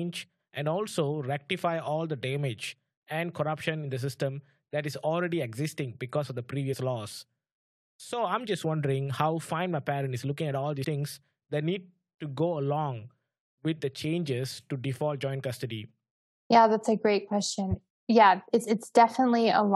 change, and also rectify all the damage and corruption in the system that is already existing because of the previous laws. So I'm just wondering how Find My Parent is looking at all these things that need to go along with the changes to default joint custody. Yeah, that's a great question. Yeah, it's it's definitely a